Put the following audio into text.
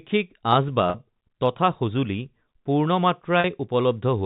শৈক্ষিক আঁচ বাব তথা সঁজুলী পূ্ৰ্ণমাত্ৰাই উপলব্ধ